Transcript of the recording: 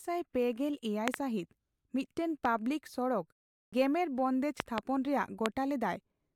ᱯᱮᱜᱮᱞ ᱮᱭᱟᱭ ᱥᱟᱹᱦᱤᱛ ᱢᱤᱫᱴᱟᱝ ᱯᱟᱵᱽᱞᱤᱠ ᱥᱚᱲᱚᱠ ᱜᱮᱢᱮᱨ ᱵᱚᱱᱫᱮᱡᱽ ᱛᱷᱟᱯᱚᱱ ᱨᱮᱭᱟᱜ ᱜᱚᱴᱟ ᱞᱮᱫᱟᱭ